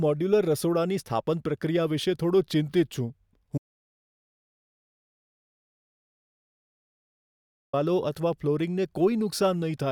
Modular રસોડાની સ્થાપન પ્રક્રિયા વિશે થોડો ચિંતિત છું. હું દિવાલો અથવા ફ્લોરિંગને કોઈ નુકસાન નહીં થાય.